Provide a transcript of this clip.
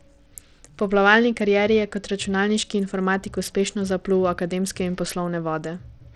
Po plavalni karieri je kot računalniški informatik uspešno zaplul v akademske in poslovne vode.